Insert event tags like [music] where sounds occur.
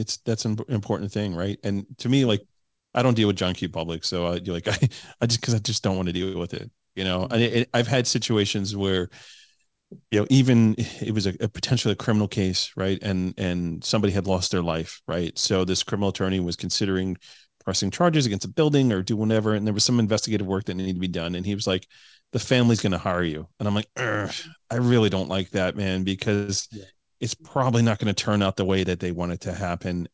it's that's an important thing, right? And to me, like I don't deal with John Q public, so I like [laughs] I I just because I just don't want to deal with it, you know. And it, I've had situations where you know even [laughs] it was a, a potentially a criminal case right and and somebody had lost their life right so this criminal attorney was considering pressing charges against a building or do whatever. And there was some investigative work that needed to be done. And he was like, the family's going to hire you. And I'm like, I really don't like that, man, because yeah. it's probably not going to turn out the way that they want it to happen.